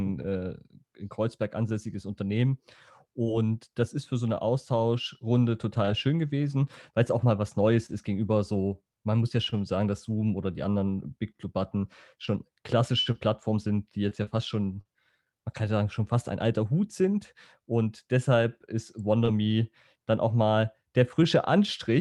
ein äh, in Kreuzberg ansässiges Unternehmen und das ist für so eine Austauschrunde total schön gewesen, weil es auch mal was Neues ist gegenüber so, man muss ja schon sagen, dass Zoom oder die anderen Big Blue Button schon klassische Plattformen sind, die jetzt ja fast schon, man kann sagen, schon fast ein alter Hut sind. Und deshalb ist WonderMe dann auch mal der frische Anstrich.